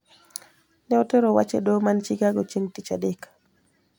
Ne otero wach e doho man Chicago chieng ' Tich Adek.